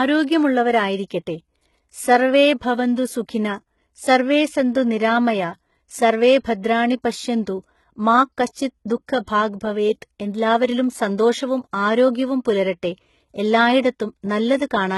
ആരോഗ്യമുള്ളവരായിരിക്കട്ടെ സര്‍വേ ഭവന്തു സുഖിനഃ, സര്‍വേ സന്തു നിരാമയാഃ, സര്‍വേഭദ്രാണി പശ്യന്തു, മാ കശ്ചിത് ദുഃഖ ഭാഗ്ഭവേത് എല്ലാവരിലും സന്തോഷവും ആരോഗ്യവും പുലരട്ടെ, എല്ലായിടത്തും നല്ലതു